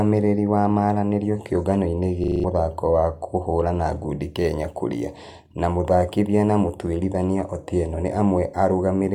Mũrugamĩrĩri wa maranĩrio kĩũngano-inĩ gĩa mũthako wa kũhũrana ngundi kenya kuria na mũthakithia na mũtũĩrithania otieno nĩ amwe a arũgamĩrĩri